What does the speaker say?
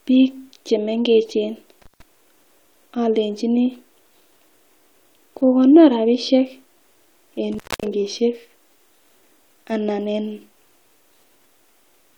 bik che mengechen olenjini kokonor rabisiek eng benkisiek anan eng